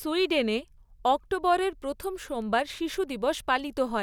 সুইডেনে, অক্টোবরের প্রথম সোমবার শিশু দিবস পালিত হয়।